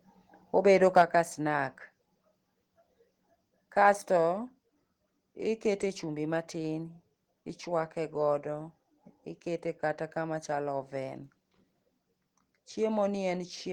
obedo kaka snack. Kasto, ikete chumbi matin, ichwake godo, ikete kata kama chalo oven. Chiemo ni en chiemo